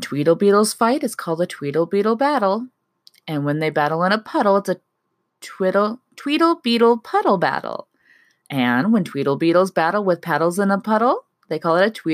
Tweedle beetles fight, it's called a Tweedle beetle battle. And when they battle in a puddle, it's a Twiddle, Tweedle beetle puddle battle. And when Tweedle beetles battle with paddles in a puddle, they call it a Tweedle